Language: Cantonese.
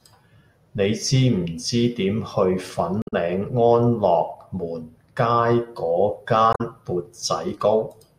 你知唔知點去粉嶺安樂門街嗰間缽仔糕